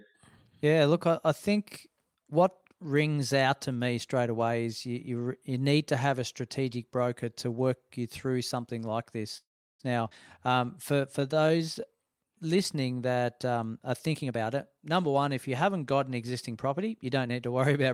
Yeah, look, I, I think what rings out to me straight away is you, you, you need to have a strategic broker to work you through something like this. Now, um, for for those listening that um, are thinking about it, number one, if you haven't got an existing property, you don't need to worry about